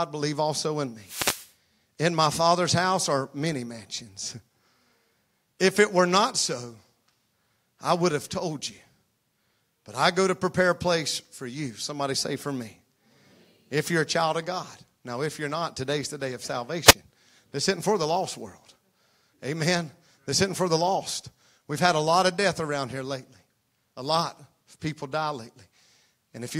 believe also in me. In my Father's house are many mansions. If it were not so, I would have told you. But I go to prepare a place for you. Somebody say, for me. If you're a child of God. Now, if you're not, today's the day of salvation. This isn't for the lost world. Amen. This isn't for the lost. We've had a lot of death around here lately. A lot of people die lately. And if you